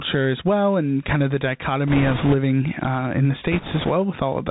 culture as well, and kind of the dichotomy of living uh, in the States as well with all of